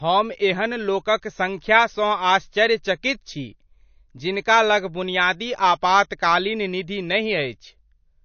हम एहन लोकक संख्यासँ आश्चर्यचकित छी जिनका लग बुनियादी आपातकालीन निधि नहि अछि।